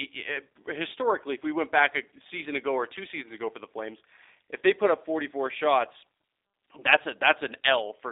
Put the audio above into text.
eh, eh, historically, if we went back a season ago or two seasons ago for the Flames, if they put up 44 shots, that's a that's an L for